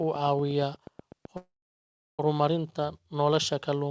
uu caawiyaa horumarinta nolosha